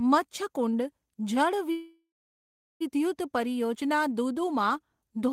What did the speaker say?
મચ્છકુંડ જળવિદ્યુત પરિયોજના દુદુમા